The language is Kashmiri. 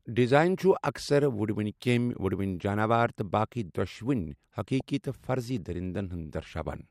ڈیزاین چُھ اکثر وُڑوٕنۍ کیمۍ، وُڑوٕنۍ جاناوار تہٕ باقی دۄشونۍ حقیٖقی تہٕ فرضی درندَن ہِنٛز درشاوان۔